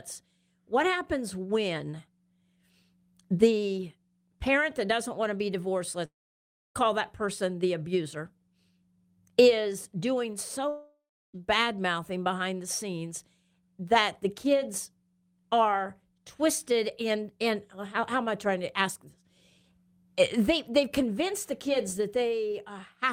What happens when the parent that doesn't want to be divorced, let's call that person the abuser, is doing so bad mouthing behind the scenes that the kids are twisted and and how, how am I trying to ask this? They they've convinced the kids that they uh,